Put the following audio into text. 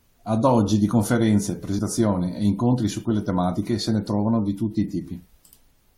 Ad oggi di conferenze, presentazioni e incontri su quelle tematiche se ne trovano di tutti i tipi.